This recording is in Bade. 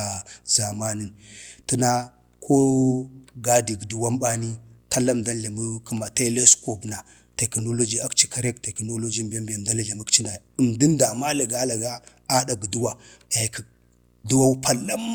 zamanən təno koo gadik duwan bani, tala əmdan jləmə kəma teleskop na tekandogin akci karek tekəndoyi na əmdən damdi ga laga adag duwa yay kəg duwau palamma